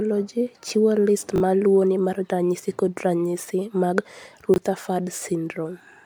Ontology chiwo list ma luwoni mar ranyisi kod ranyisi mag Rutherfurd syndrome.